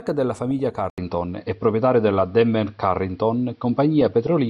della famiglia Carrington e proprietario della Denver-Carrington, compagnia petrolifera